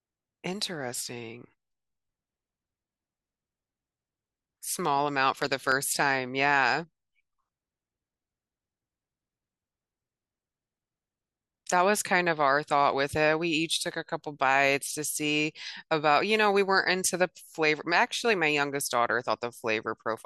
Interesting. Small amount for the first time. Yeah. That was kind of our thought with it. We each took a couple bites to see about, you know, we weren't into the flavor. Actually, my youngest daughter thought the flavor profile